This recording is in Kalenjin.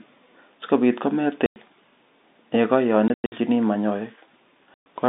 sikobiit kometil nekoo yoon itilchini manyoek, kora